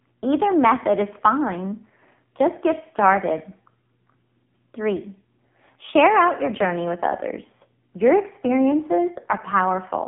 Either method is fine. Just get started. Three, share out your journey with others. Your experiences are powerful.